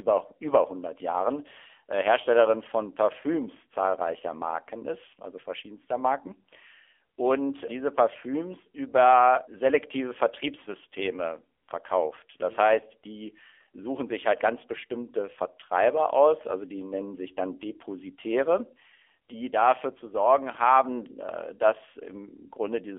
über, über 100 Jahren äh, Herstellerin von Parfüms zahlreicher Marken ist, also verschiedenster Marken. Und diese Parfüms über selektive Vertriebssysteme verkauft. Das mhm. heißt, die suchen sich halt ganz bestimmte Vertreiber aus, also die nennen sich dann Depositäre, die dafür zu sorgen haben, äh, dass im Grunde dieses